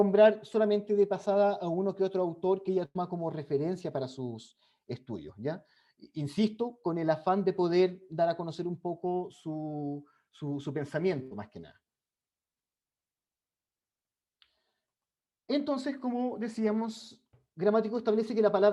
nombrar solamente de pasada a uno que otro autor que ella toma como referencia para sus estudios, ¿ya? Insisto, con el afán de poder dar a conocer un poco su, su, su pensamiento, más que nada. Entonces, como decíamos, gramático establece que la palabra